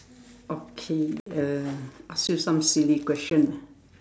okay uh ask you some silly question ah